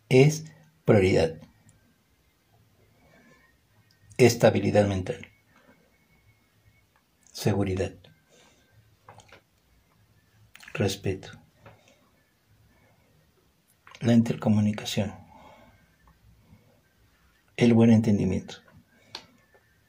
es prioridad estabilidad mental, seguridad, respeto, la intercomunicación, el buen entendimiento.